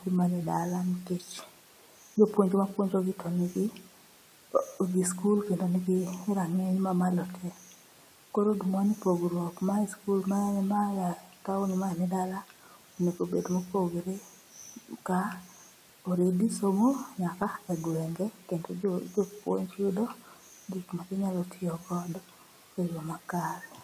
mane dala nikech jpuonj mapuonjogi to odhi skul kendo nigi rang'iny mamalo te. Koro gimoro ni pogruok mae skul mae taon mae ni dala onego obed mogore ni ka oridi somo nyaka e gwenge kendo jopuonj yudo gik ma ginyalo tiyo godo e yo makare.